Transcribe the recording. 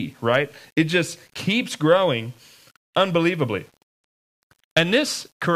right? It just keeps growing unbelievably. And this